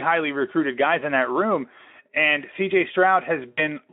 highly recruited guys in that room, and CJ Stroud has been